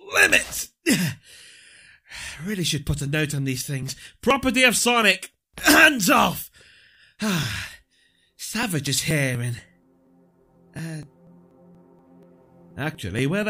limits. really should put a note on these things. Property of Sonic. Hands off! Savage is here and... Uh, actually, where the